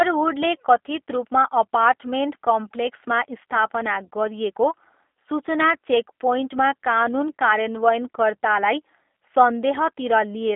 अन्डरवुडले कथित् रूपमा अपार्टमेन्ट कम्प्लेक्समा स्थापना गरिएको सूचना चेकपोइन्टमा कानुन कार्यान्वयनकर्तालाई सन्देहतिर लिएर